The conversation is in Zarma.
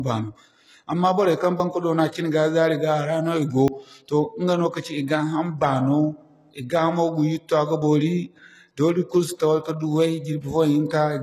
baano. Amma borey kaŋ baŋ ka doona cin ga zaari ga a ra no i go toh iŋga no kaci i gaa ham baano. I gaa hamo ga yuttu a ga boori, doori kul si tara ka duway jirbi fo i hiŋka i